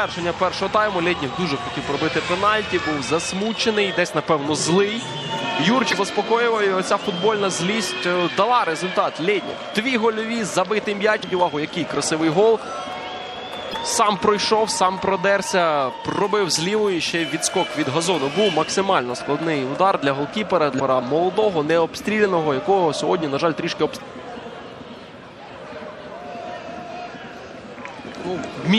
завершення першого тайму Лєднів дуже хотів пробити пенальті, був засмучений, десь, напевно, злий. Юрченко заспокоював. і Оця футбольна злість е, дала результат. Лєднів. Дві гольові, забитий м'яч. Зверніть увагу, який красивий гол. Сам пройшов, сам продерся, пробив з лівої ще відскок від газону. Був максимально складний удар для голкіпера, для голкіпера молодого, необстріляного, якого сьогодні, на жаль, трішки обстріляли. ну, вміє